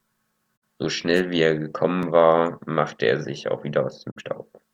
So schnell, wie er gekommen war, machte er sich auch wieder aus dem Staub.